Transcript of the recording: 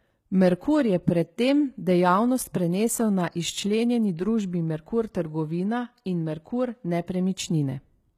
Merkur je pred tem dejavnost prenesel na izčlenjeni družbi Merkur trgovina in Merkur nepremičnine.